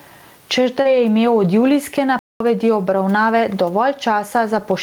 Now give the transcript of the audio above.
češ da je imel od julijske napovedi obravnave dovolj časa za